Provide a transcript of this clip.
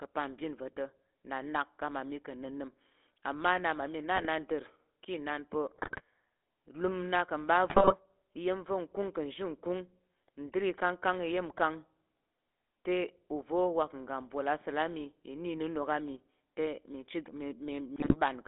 ka̱ pa nbin veta na nak kang mami keng nənəm ama na mami na nandar ki nan pa̱ ilum na ken mba ve iyem ve nkung ken nzhi nkong ndər ikangkang iyen kang te uva wa kan ga bol gel ami ini inunuk ami te mi chi- mi- mi- mi mɓan